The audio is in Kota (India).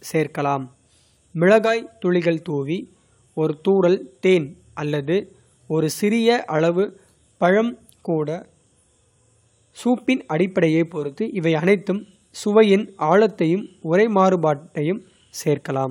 சேர்க்கலாம் மிளகாய் துளிகள் தூவி ஒரு தூறல் தேன். அல்லது ஒரு சிறிய அளவு பழம் கூட சூப்பின் அடிப்படையைப் பொறுத்து. இவை அனைத்தும் சுவையின் ஆழத்தையும் உரை. மாறுபாட்டையும் சேர்க்கலாம்.